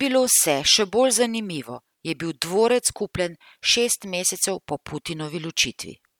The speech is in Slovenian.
bilo vse še bolj zanimivo, je bil dvorec kupljen šest mesecev po Putinovi ločitvi.